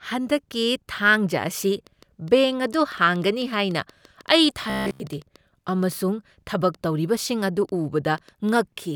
ꯍꯟꯗꯛꯀꯤ ꯊꯥꯡꯖꯥ ꯑꯁꯤ ꯕꯦꯡꯛ ꯑꯗꯨ ꯍꯥꯡꯒꯅꯤ ꯍꯥꯏꯅ ꯑꯩ ꯊꯥꯖꯈꯤꯗꯦ ꯑꯃꯁꯨꯡ ꯊꯕꯛ ꯇꯧꯔꯤꯕꯁꯤꯡ ꯑꯗꯨ ꯎꯕꯗ ꯉꯛꯈꯤ